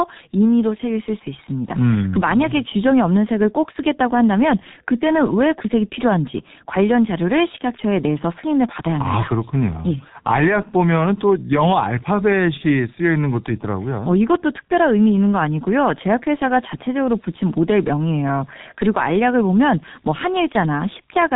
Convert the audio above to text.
임의로 색을 쓸 수 있습니다. 음. 그 만약에 규정이 없는 색을 꼭 쓰겠다고 한다면 그때는 왜 그 색이 필요한지 관련 자료를 식약처에 내서 승인을 받아야 합니다. 아 그렇군요. 예. 알약 보면은 또 영어 알파벳이 쓰여 있는 붙이는 것도 있더라고요. 어, 이것도 특별한 의미 있는 거 아니고요. 제약회사가 자체적으로 붙인 모델 명이에요. 그리고 알약을 보면 뭐 한일자나 십자